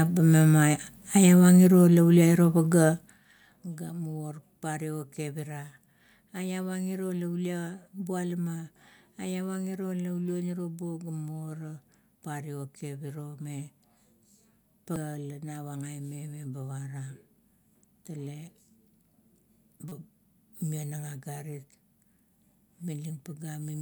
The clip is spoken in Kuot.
ba memama, aia wang iro la ulia i ro pagea ga muvor paruio kekep ira, aoa wang iro la ulia bualama, aiawang iro la ulio nirobu ga mura pario kekep iro, me pagea la navang aime meba parang, tele be milang agarit. Milin pageap ba mim,